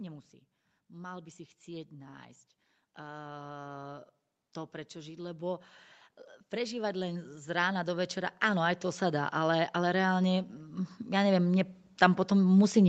nemusí, mal by si chcieť nájsť uh, to, prečo žiť, lebo e, prežívať len z rána do večera, áno, aj to sa dá, ale, ale reálne, mm, ja neviem, mne tam potom musí